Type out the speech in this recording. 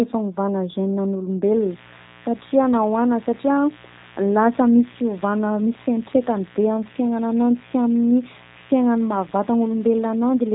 fanovana géne amin'ny olombelona satria nahoàgna, satria lasa misy fiovagna misy fiantrainkany be amin'ny fiaignanan'anjy sy ny fiaignany maha-vatan'olombelona ananjy